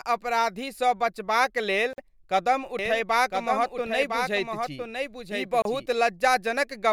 अपराधीसँ बचबाक लेल कदम उठयबाक महत्व नहि बुझैत छी, ई बहुत लज्जाजनक